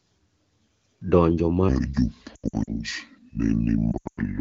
donjo mar jopuonj ne ni malo